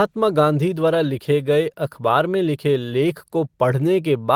महात्मा गांधी द्वारा लिखे गए अखबार में लिखे लेख को पढ़ने के